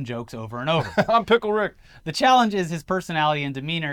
jokes over and over. I'm Pickle Rick. The challenge is his personality and demeanor